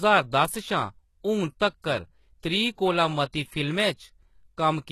ज्हार दस शा हून तक्कर त्रीह् कोला मती फिल्में च कम्म